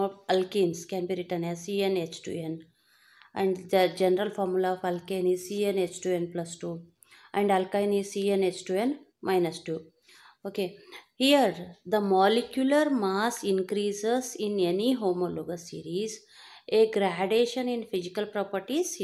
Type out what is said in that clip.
of alkenes can be written as CnH2n and the general formula of alkane is CnH2n plus 2 and alkyne is CnH2n minus 2. Okay, here the molecular mass increases in any homologous series. A gradation in physical properties